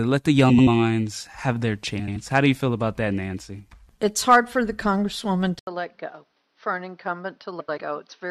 let the young minds have their chance. How do you feel about that, Nancy? It's hard for the congresswoman to let go, for an incumbent to let go. It's